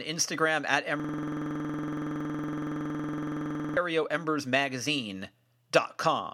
Instagram at Embers StereoEmbersMagazine.com.